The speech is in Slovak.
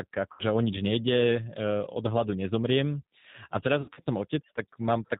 akože o nič nejde, e, od hladu nezomriem a zrazu keď som otec, tak mám